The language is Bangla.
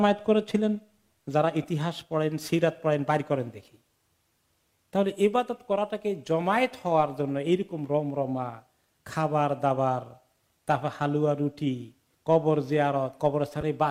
জমায়েত করেছিলেন যারা ইতিহাস পড়েন সিরাত পড়েন বাড়ি করেন দেখি তাহলে এবাদত করাটাকে জমায়েত হওয়ার জন্য এইরকম রম রমা খাবার দাবার তারপর হালুয়া রুটি কবর জিয়ারত কবরস্থানে